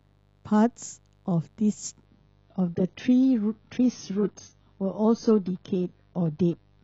parts of these of the tree tree's roots were also decayed or dead